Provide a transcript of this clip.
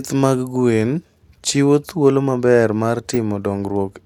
mag gwen chiwo thuolo maber mar timo dongruok